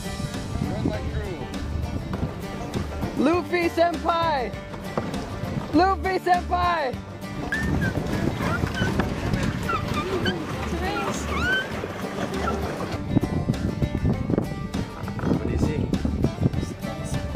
Luffy Senpai! Luffy Senpai!